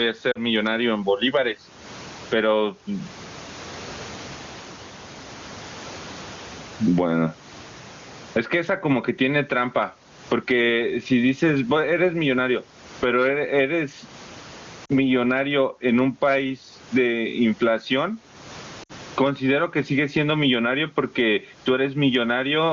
a ser millonario en bolívares, pero bueno, es que esa como que tiene trampa, porque si dices, "Bu- eres millonario, pero e- eres millonario en un país de inflación, considero que sigue siendo millonario porque tú eres millonario